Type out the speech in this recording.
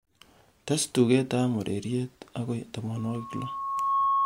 tes tuget am ureryet agoi tamonwogik loo